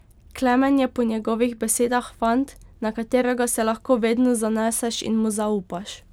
Klemen je po njegovih besedah fant, na katerega se lahko vedno zaneseš in mu zaupaš.